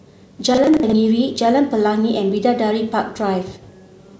Jalan Tenggiri Jalan Pelangi and Bidadari Park Drive